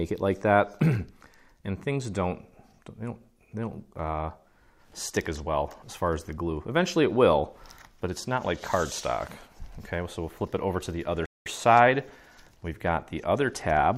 it like that. and things don't, don't, they don't, they don't uh, stick as well as far as the glue. Eventually it will, but it's not like cardstock. Okay, so we'll flip it over to the other side. We've got the other tab